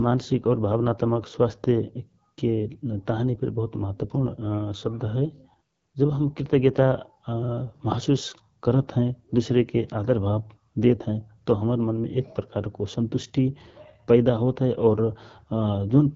मान्सिक और भावनात्मक स्वाथ्य के ताँहि फिर महत्वपुर्ण शब्द हए । जब हम कृतज्ञता महसुस करत हए दुसरेक आदरभाव देत हए । तव हमर मनमे एक प्रकारको सन्तुष्टि पैदा होत हए और जौन